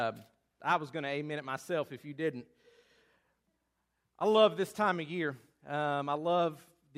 I was going to amen it myself if you didn't. I love this time of year. Um, I love